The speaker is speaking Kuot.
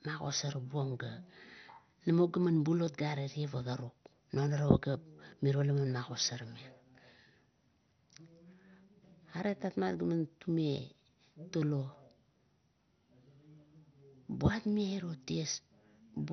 magosarbuong ga namo gaman bulo gare ma pa karuk non are pageap miro laman ma gosor buong. Aret tapmat ga tume tulo, but vevaro tiew